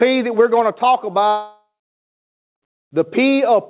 P that we're going to talk about the P of